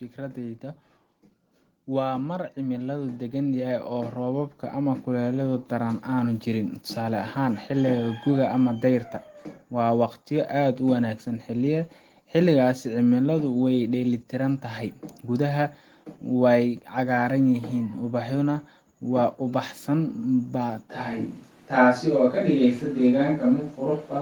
fikradayda, waa marka cimiladu deggan tahay oo roobka ama kulaylka daran aanu jirin. Tusaale ahaan, xilliga guga ama dayrta waa waqtiyo aad u wanaagsan. Xilligaas cimiladu way dheellitiran tahay, geeduhuna way cagaaran yihiin, ubaxuna waa ubaxsan yahay, taas oo ka dhigaysa deegaanka mid qurux badan oo